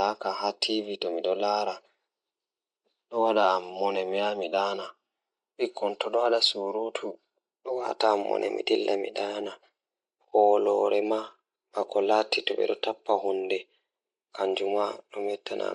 waɗa heɓɓude njiddaade fiyaangu ngal, Misal ko yaasi ɗiɗi ɗum njiddaade fowru ko wi’ete njangol ngam waɗa ngal